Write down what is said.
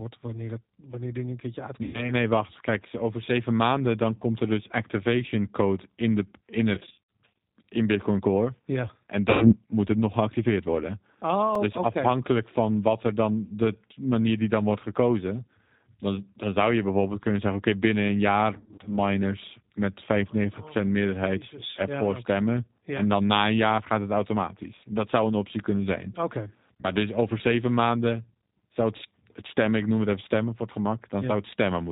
wordt wanneer, het, wanneer dingen een keertje uitkomen. nee, wacht. Kijk, over zeven maanden dan komt er dus activation code in, de, in het in Bitcoin Core. Ja. En dan moet het nog geactiveerd worden. Oh, dus afhankelijk van wat er dan de manier die dan wordt gekozen. Dan, dan zou je bijvoorbeeld kunnen zeggen: Oké, binnen een jaar moeten miners met 95% meerderheid ervoor stemmen. En dan na een jaar gaat het automatisch. Dat zou een optie kunnen zijn. Oké. Maar dus over zeven maanden zou het, het stemmen, ik noem het even stemmen voor het gemak, dan zou het stemmen